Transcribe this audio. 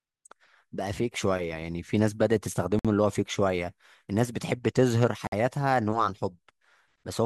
بقى فيك شوية يعني في ناس بدأت تستخدمه اللي هو فيك شوية الناس بتحب تظهر حياتها ان هو عن حب بس هو